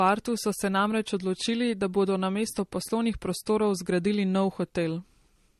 kvartu so se namreč odločili, da bodo namesto poslovnih prostorov zgradili nov hotel.